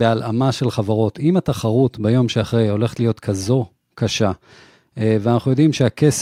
בהלאמה של חברות. אם התחרות ביום שאחרי הולכת להיות כזו קשה, אה, ואנחנו יודעים שהכסף